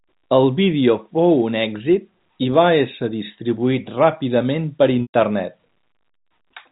El vídeo fou un èxit i va ésser distribuït ràpidament per Internet.